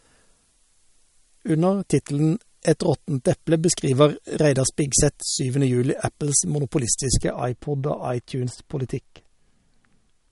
Under tittelen "Et råttent eple" beskriver Reidar Spigseth 7. juli Apples monopolistiske iPod- og iTunes-politikk.